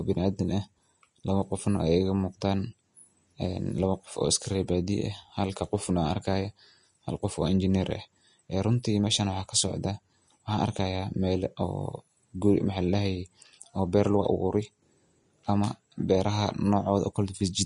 bini'aadin ah laba qofuna ay iga muqtaan, ee laba qof oo iskareebadiisa. Halka qofuna arkaya halka qofu waa engineer eh. Ee runtii meshan waxaa ka socda, waxaa arkaya meeli ugu guuri maxay lahayo oo beer lagu abuuri ama beeraha noocoda